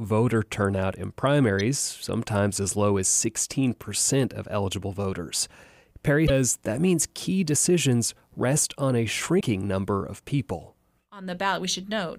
voter turnout in primaries, sometimes as low as 16% of eligible voters. Parry says that means key decisions rest on a shrinking number of people. On the ballot, we should note